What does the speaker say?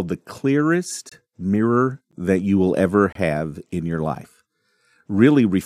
the clearest mirror that you will ever have in your life. Really